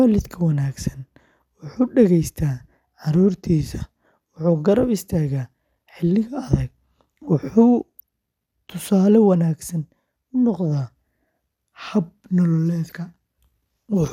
waalidka wanaagsan wuxuu dhegeystaa carruurtiisa, wuxuu garab istaagaa xilliga adag, wuxuu tusaale wanaagsan u noqdaa hab nololeedka,